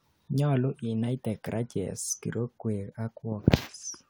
nyalu inaite crutches kirokwek ak walkers